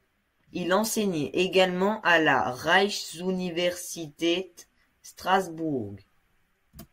Il enseignait également à la Reichsuniversität Straßburg.